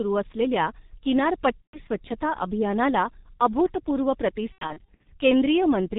सुरू असलेल्या किनारपट्टी स्वच्छता अभियानाला अभूतपूर्व प्रतिसाद केंद्रीय मंत्री